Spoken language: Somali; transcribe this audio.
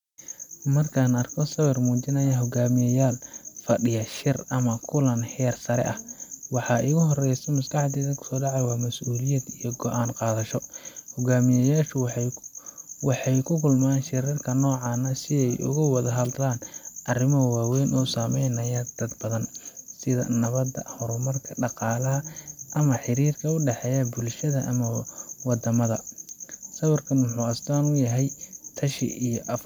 Marka aan arko sawir muujinaya hoggaamiyeyaal fadhiya shir ama kulan heer sare ah, waxa iigu horreeya maskaxda waa mas’uuliyad iyo go’aan-qaadasho. Hoggaamiyeyaashu waxay ku kulmaan shirarka noocan ah si ay uga wada hadlaan arrimo waaweyn oo saameynaya dad badan, sida nabadda, horumarka, dhaqaalaha ama xiriirka u dhexeeya bulshada ama waddamada. Sawirkaasi wuxuu astaan u yahay wada-tashi iyo